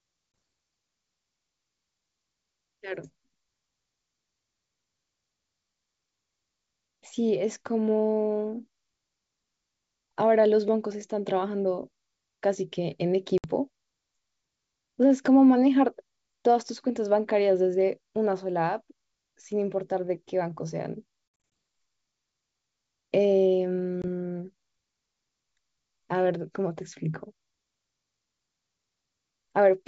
Claro. Sí, es como ahora los bancos están trabajando casi que en equipo. Entonces es como manejar todas tus cuentas bancarias desde una sola app, sin importar de qué banco sean. Em, a ver, ¿cómo te explico? A ver,